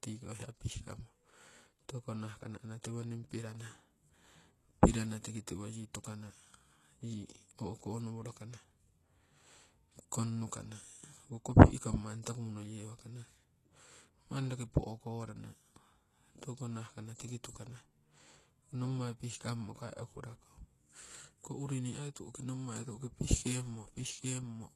tiko hiya pihkamo tokuko nah kana ana tiwoning pirana pirana tiki tiwo yii tukana yii o'konoworo kana konnu kana. Hoo kopi'kong manni toku moye wakana manni roki po'korana toku ko nahkana tiki tukana, nommai pihkammo kai okurakong ongko urini nommai tu'ki pihkemo, pihkemo